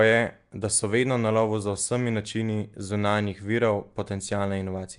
je, da so vedno na lovu za vsemi načini zunanjih virov potencialne inovacije.